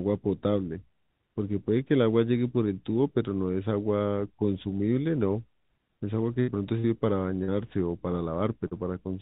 agua potable, porque puede que el agua llegue por el tubo, pero no es agua consumible, ¿no? Es agua que de pronto sirve para bañarse o para lavar, pero para